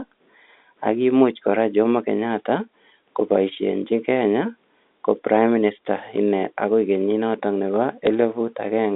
ak komuuch kora jomo Kenyatta kobaisheenji Kenya ko [prime minister inendet] akoib kenyiit notoon nebo elibut agengee